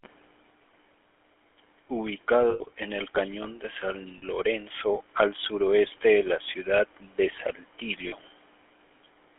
Ubicado en el Cañón de San Lorenzo al sureste de la ciudad de Saltillo.